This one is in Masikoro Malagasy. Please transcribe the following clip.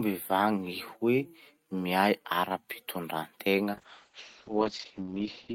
va gny hoe miay ara-pitondran-tegna soa tsy misy